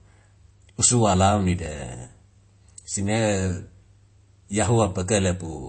usua launi de sine yahua pake lepu